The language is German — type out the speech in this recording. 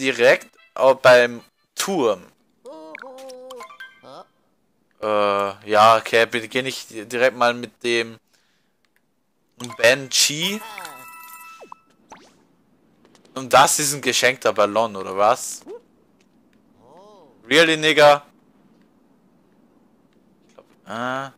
direkt beim Turm. Äh, ja, okay, beginne ich direkt mal mit dem Banshee. Und das ist ein geschenkter Ballon, oder was? Really, Nigger? Ich glaub, ah.